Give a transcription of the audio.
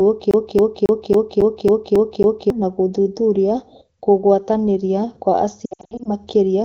gũtaũkĩrũo na gũthuthuria kũgwatanĩra kwa aciari makĩria